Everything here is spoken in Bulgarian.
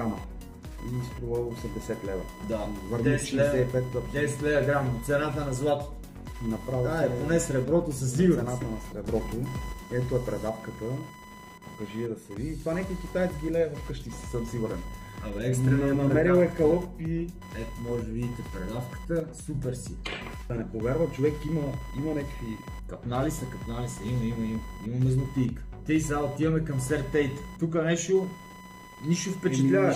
грама и струва 80 лева. Да, Върни 10 65 абсолютно. 10 лева грам, цената на злато. Направо. Да, е, поне среброто със сигурност. Цената на среброто. Ето е предавката. Покажи я да се види. Това някой китаец ги лее вкъщи си, съм сигурен. Абе, екстрено. е Намерил е калоп и... Ето, може да видите предавката. Супер си. Да не повярва, човек има, има някакви... Капнали са, капнали са, има, има, има. Има мъзнотийка. Тей сега отиваме към Тейт. Тук нещо... Нищо впечатляващо.